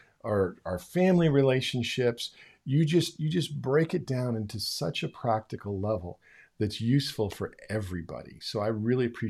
our our family relationships. You just you just break it down into such a practical level that's useful for everybody. So I really